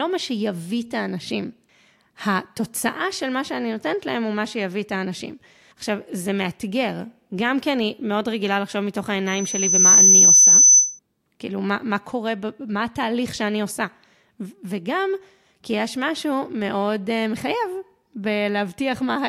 לא מה שיביא את האנשים. התוצאה של מה שאני נותנת להם הוא מה שיביא את האנשים. עכשיו, זה מאתגר, גם כי אני מאוד רגילה לחשוב מתוך העיניים שלי ומה אני עושה, כאילו, מה, מה קורה, מה התהליך שאני עושה, וגם כי יש משהו מאוד אה, מחייב בלהבטיח מה